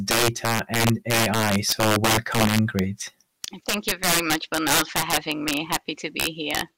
data and AI. So, welcome, Ingrid. Thank you very much, Bernard, for having me. Happy to be here.